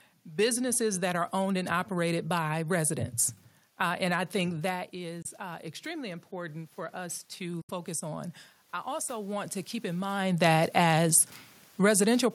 businesses that are owned and operated by residents. Uh, and I think that is uh, extremely important for us to focus on. I also want to keep in mind that as residential